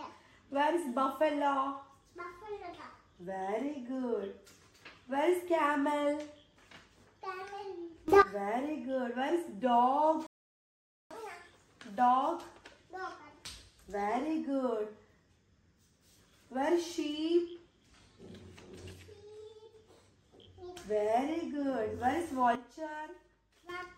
Where is buffalo? Buffalo. Very good. Where is camel? Camel. Very good. Where is dog? Oh, dog. Dog. Very good. Where is sheep? Sheep. Very good. Where is vulture?